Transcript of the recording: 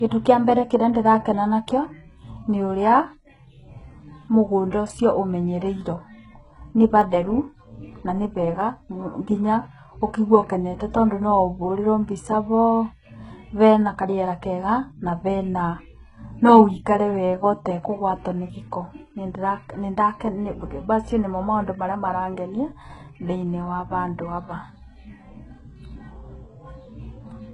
Kĩndũ kĩa mbere kĩrĩa ndĩrakena nakĩo, nĩ ũrĩa mũgũnda ũcio ũmenyereirwo. Nĩ hatheru na nĩ heega nginya ũkaigua ũkenete tondũ no ũhũrĩrwo mbica ho, hena karĩera keega na noũikare weega ũtekũgwatwo nĩ gĩko. Macio nĩmo maũndũ marĩa marangenia thĩinĩ wa handũ haha.